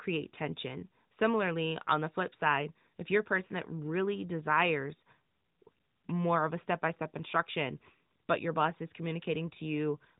create tension. Similarly, on the flip side, if you're a person that really desires more of a step by step instruction, but your boss is communicating to you